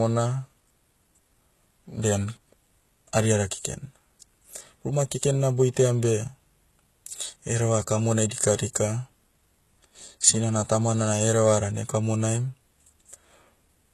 namona, den, ariara keken. Ruma keken na boitaiam beh, hereva kamonai dikadika, sinana tamana na hereva dan ekamonaim,